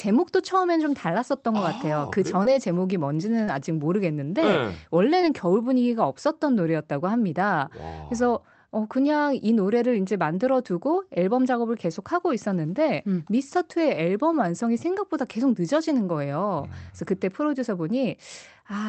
제목도 처음엔 좀 달랐었던 것 아, 같아요. 그 그래? 전에 제목이 뭔지는 아직 모르겠는데 네. 원래는 겨울 분위기가 없었던 노래였다고 합니다. 와. 그래서 어, 그냥 이 노래를 이제 만들어 두고 앨범 작업을 계속 하고 있었는데, 음. 미스터 투의 앨범 완성이 생각보다 계속 늦어지는 거예요. 음. 그래서 그때 프로듀서분이, 아,